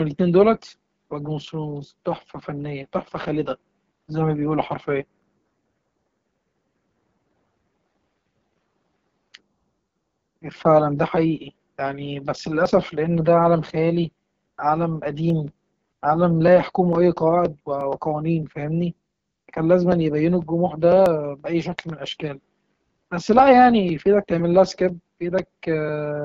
الاتنين دولت هو جيم اوف ثرونز تحفة فنية تحفة خالدة زي ما بيقولوا حرفيا فعلا ده حقيقي يعني بس للأسف لأن ده عالم خيالي عالم قديم عالم لا يحكمه أي قواعد و- وقوانين فاهمني كان لازم يبينوا الجموح ده بأي شكل من الأشكال بس لا يعني في إيدك تعمل لها سكيب في إيدك آه،